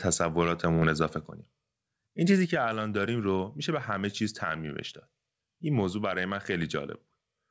تصوراتمون اضافه کنیم این چیزی که الان داریم رو میشه به همه چیز تعمیمش داد این موضوع برای من خیلی جالب بود